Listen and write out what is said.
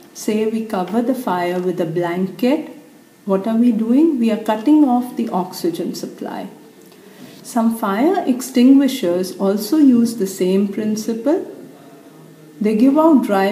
say we cover the fire with a blanket, what are we doing? We are cutting off the oxygen supply. Some fire extinguishers also use the same principle they give out dry